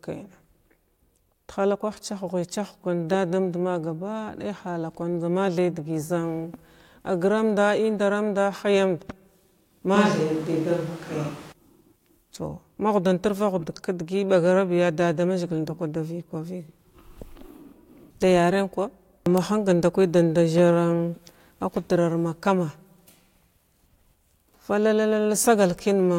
kəna t-hala kwah chakg-chanhg kwan ka dadamdama gaba-ɗay halakwan njza mathay dəgəy zan aramda, indaranda, liyaud mathay dədam vakayyi tow ma ghudam tirava ghudəy kəkaɗgəy ɓagarabiya dadamazhigəl ndalswa da vəlava vəga ɗayaran ko ma həngən nda kwəy ɗanda zaran akundrara ma kama fala lal sagal kən